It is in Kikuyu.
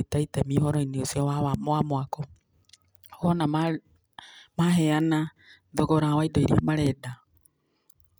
itemi ũhoro-inĩ ũcio wa mwako, wona ma maheana thogora wa indo irĩa marenda,